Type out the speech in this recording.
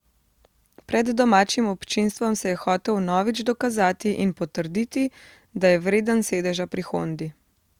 Pred domačim občinstvom se je hotel vnovič dokazati in potrditi, da je vreden sedeža pri Hondi.